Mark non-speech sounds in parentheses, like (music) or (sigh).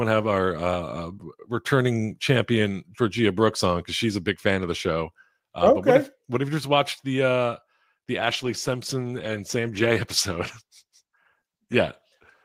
want to have our uh, uh returning champion Georgia Brooks on because she's a big fan of the show. Uh, okay. But what if, what if you just watched the uh, the Ashlee Simpson and Sam Jay (laughs) episode? Yeah.